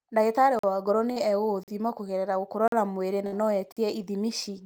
Ndagĩtarĩ wa ngoro nĩ egũkũthima kũgerera gũkũrora mwĩrĩ na no etie ithimi cingĩ.